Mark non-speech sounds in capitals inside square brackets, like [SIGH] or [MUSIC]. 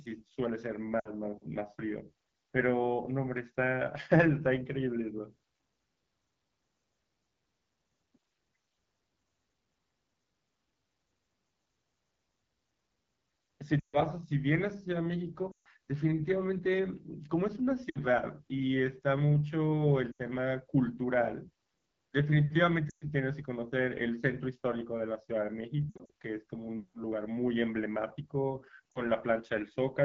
sí suele ser más, más, más frío. Pero, no, hombre, está, [LAUGHS] está increíble eso. Si vas, si vienes a Ciudad de México, definitivamente, como es una ciudad y está mucho el tema cultural, Definitivamente tienes que conocer el centro histórico de la Ciudad de México, que es como un lugar muy emblemático con la plancha del Zócalo